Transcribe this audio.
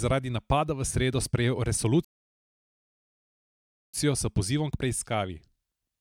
zaradi napada v sredo sprejel resolucijo s pozivom k preiskavi.